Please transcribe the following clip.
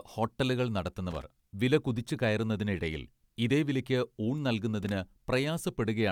ഹോട്ടലുകൾ നടത്തുന്നവർ വില കുതിച്ചു കയറുന്നതിന് ഇടയിൽ ഇതേ വിലയ്ക്ക് ഊൺ നൽകുന്നതിന് പ്രയാസപ്പെടുകയാണെന്ന്